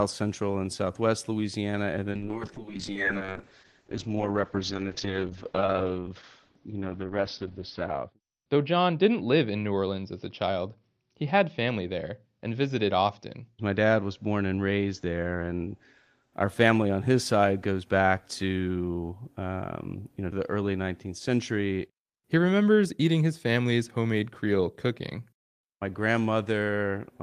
Central and Southwest Louisiana, and then North Louisiana is more representative of you know the rest of the South. Though John didn't live in New Orleans as a child, he had family there and visited often. My dad was born and raised there, and our family on his side goes back to um, you know the early 19th century. He remembers eating his family's homemade Creole cooking. My grandmother,